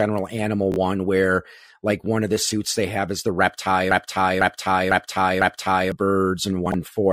general animal one where like one of the suits they have is the reptiles, birds, and one for